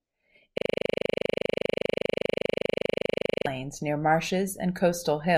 floodplains near marshes and coastal